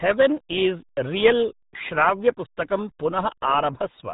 heaven is real श्राव्यपुस्तकं पुनः आरभस्व